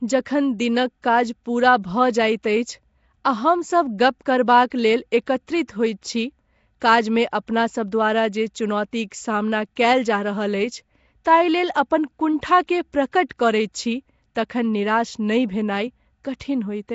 जखन दिनक काज पूरा भऽ जाइत अछि आ हमसभ गप करबाक लेल एकत्रित होइत छी, काजमे अपनासभ द्वारा जे चुनौतीक सामना कयल जा रहल अछि ताहि लेल अपन कुण्ठा के प्रकट करैत छी तखन निराश नहि भेनाइ कठिन होइत